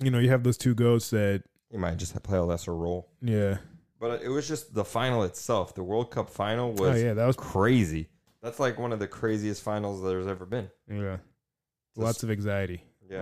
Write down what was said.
you know, you have those two goats that he might just play a lesser role. Yeah, but it was just the final itself. The World Cup final oh, was oh, yeah, that was crazy. That's like one of the craziest finals there's ever been. Yeah, just, lots of anxiety. Yeah,